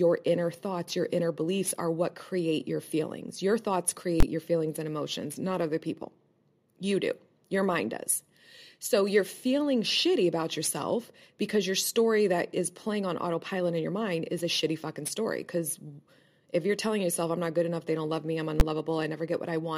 your inner thoughts, your inner beliefs are what create your feelings. Your thoughts create your feelings and emotions, not other people. You do, your mind does. So you're feeling shitty about yourself because your story that is playing on autopilot in your mind is a shitty fucking story. Because if you're telling yourself, I'm not good enough, they don't love me, I'm unlovable, I never get what I want,